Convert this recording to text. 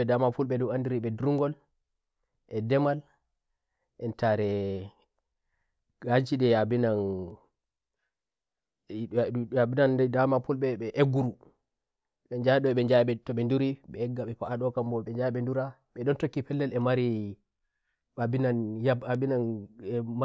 damafulbe ndun an ndiri bhe kude e demalentare ganshi nde abinan "e e e ndu e ndu yam'" doma fulbe e mbe egurumbe njaha ndo mbhe njaha to mbe nduri mbe egga mbe pa'a ndo kadinbo mbe njaha mbe ndurambe ndon tokki mari abinan " yam ya abinan ye" mari